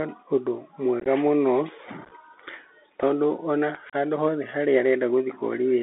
ũndũ mwega mũno, tondũ ona handũ hothe harĩa arenda gũthiĩ kũria